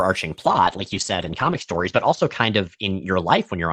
overarching plot, like you said in comic stories, but also kind of in your life when you're